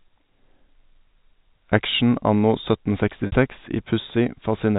Action anno 1766 i pussig, fascinerende